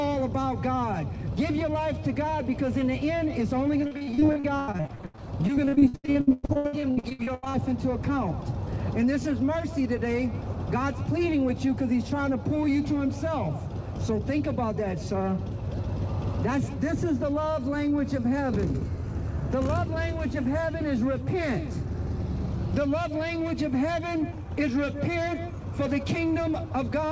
all about God. Give your life to God because in the end, it's only going to be you and God. You're going to be standing before him to give your life into account. And this is mercy today. God's pleading with you because he's trying to pull you to himself. So think about that, sir. That's, this is the love language of heaven. The love language of heaven is repent. The love language of heaven is repaired for the kingdom of God